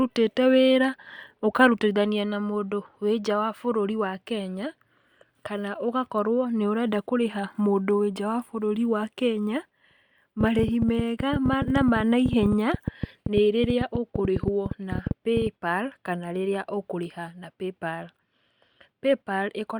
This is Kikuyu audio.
ũrutĩte wĩra ũkarutithania na mũndũ wĩ nja wa bũrũri wa Kenya, kana ũgakorwo nĩ ũrenda kũrĩha mũndũ wĩ nja wa bũrũri wa Kenya, marĩhi mega ma na ma naihenya, nĩ rĩrĩa ũkũrĩhwo na paypal, kana rĩrĩa ũkũrĩha na paypal. Paypal